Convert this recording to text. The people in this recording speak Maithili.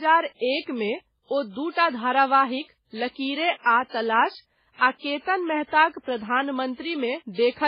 हजार एक मे, ओ दूटा धारावाहिक, लकीरें आ तलाश, आ केतन मेहताक प्रधानमन्त्रीमे देखल